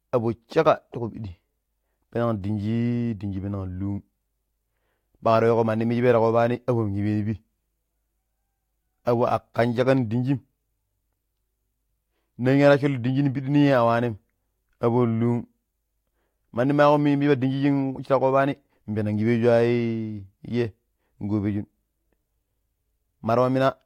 abo shikka ti ku piddi penan dinji, dinji pengo luung kwagrigego mani misbai ta koobani abon ibii ya pee abo a kam shikka ni dinjim ninya ta ssolu dinji pidi ninya a waanim aboi lulang. Mani ma weeko, mismisba dinji shire koobani npenen iveju yaa nkopeesun, mar wa mina,